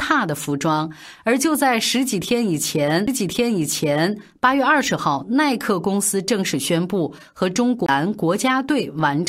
踏的服装，而就在十几天以前，八月二十号，耐克公司正式宣布和中国篮国家队完